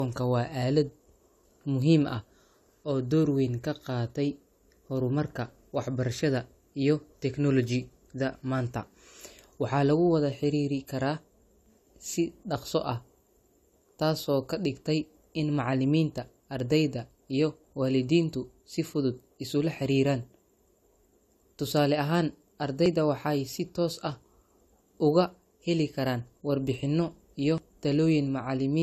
waa aalad muhiim ah oo door weyn ka qaadatay horumarka waxbarashada iyo technology-da maanta. Waxaa lagu wada xiriiri karaa si dhakhso ah, taasoo ka dhigtay in macallimiinta, ardayda, iyo waalidiintu si fudud isula xariiraan. Tusaale ahaan, ardayda waxay si toos ah oga heli karaan warbixinno iyo talooyin macallimiinta